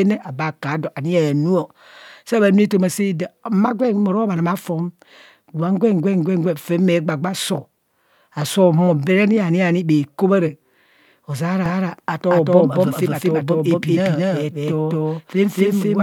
abu ka do emi anu saa bha nu etoma saa dam mma gwen mo ro maramaa fon bhe gba gba sub soo humo ani ani ani bhe kobhara. Ozeara, ato hobho avaa fam, ato hobhom avaa fam epina, bheto fạm fạm.